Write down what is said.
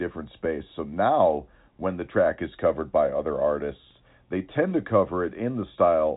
different space. So now, when the track is covered by other artists, they tend to cover it in the style